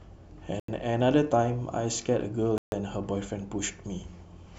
and another time I scared A girl and her boyfriend pushed me